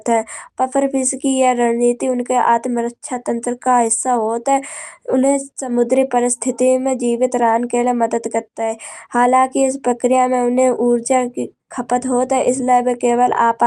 है। पफरफिश की यह रणनीति उनके आत्मरक्षा तंत्र का हिस्सा होत है। उन्हे समुद्री परिस्थिति में जीवित रहन के लिए मदद करत है। हालांकि इस प्रक्रिया में उन्हे ऊर्जा की खपत होत है। इसमें बे केवल आपात